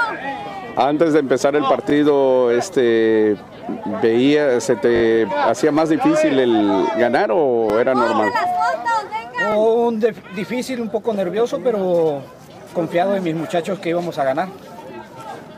Antes de empezar el partido, este, veía, se te hacía más difícil el ganar o era normal. Un difícil, un poco nervioso, pero confiado en mis muchachos que íbamos a ganar.